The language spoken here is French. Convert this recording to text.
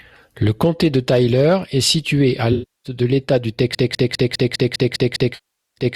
Le comté de Tyler est situé à de l'État du Texas,